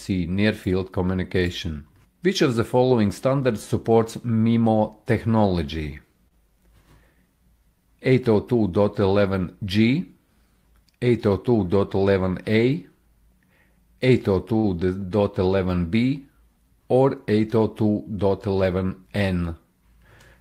Near Field Communication. Which of the following standards supports MIMO technology? 802.11g, 802.11a, 802.11b, or 802.11n